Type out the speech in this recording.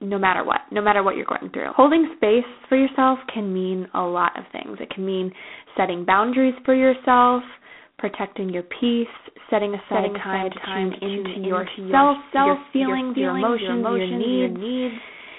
no matter what, no matter what you're going through. Holding space for yourself can mean a lot of things. It can mean setting boundaries for yourself, protecting your peace, setting aside time to tune into yourself, your feelings, your emotions, your needs.